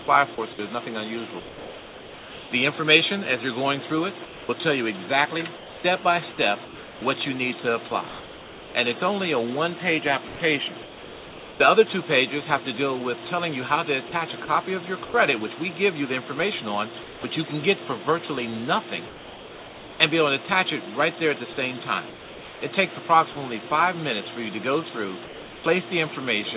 apply for, so there's nothing unusual for it. The information, as you're going through it, will tell you exactly, step by step, what you need to apply. And it's only a one-page application. The other two pages have to deal with telling you how to attach a copy of your credit, which we give you the information on, which you can get for virtually nothing and be able to attach it right there at the same time. It takes approximately five minutes for you to go through, place the information